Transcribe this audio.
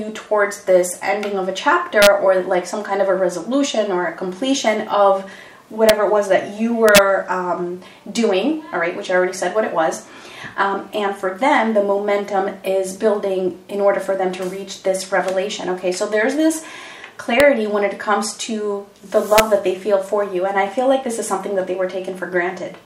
towards this ending of a chapter or like some kind of a resolution or a completion of whatever it was that you were um, doing all right which i already said what it was um, and for them the momentum is building in order for them to reach this revelation okay so there's this clarity when it comes to the love that they feel for you and i feel like this is something that they were taken for granted